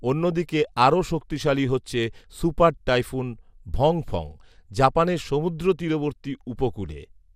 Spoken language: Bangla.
অন্যদিকে আরও শক্তিশালী হচ্ছে সুপার টাইফুন 'ভঙফঙ', জাপানের সমুদ্রতীরবর্তী উপকূলে